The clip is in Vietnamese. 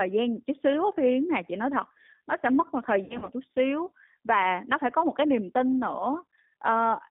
thời gian một chút xíu phi yến này chị nói thật nó sẽ mất một thời gian một chút xíu và nó phải có một cái niềm tin nữa ờ,